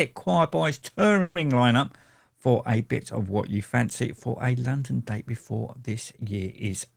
Quireboys touring lineup for a bit of what you fancy for a London date before this year is